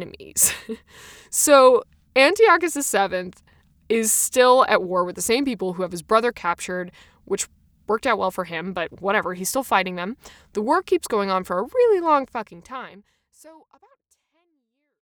enemies. so Antiochus VII is still at war with the same people who have his brother captured, which worked out well for him, but whatever, he's still fighting them. The war keeps going on for a really long fucking time, so about 10 years